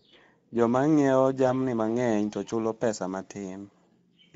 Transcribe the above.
Joma ng'iewo jamni mang'eny to chulo pesa matin.